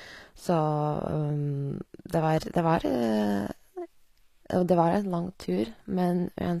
så det var det var og det var en lang tur, men